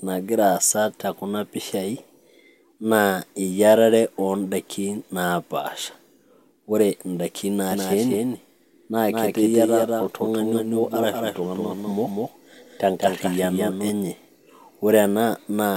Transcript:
nagira aasa tekuna pishai, naa eyiarare odaikin napaasha. Ore idaiki natii ene, naa keteyiara oltung'ani obo arashu iltung'anak kumok, tenkarriyiano enye. Ore ena, na